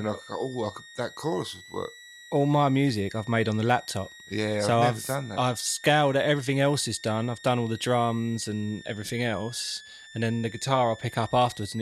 go, oh, I could, that chorus would work all my music I've made on the laptop. Yeah, so I've, I've done that. I've scaled everything else is done. I've done all the drums and everything else, and then the guitar I'll pick up afterwards, and